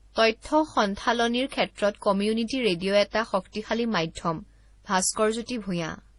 তথ্য সণ্ঢালনিৰ ক্ষেত্ৰত কমিউনিটী ৰেডিঅ' এটা শক্তিশালী মাধ্যম: ভাস্কৰ জ্যোতি ভূঞা